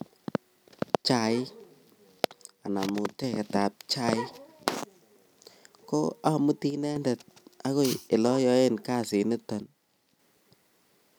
chaik anan mutetab chaik ko amuti inendet akoi eloyoen kasiniton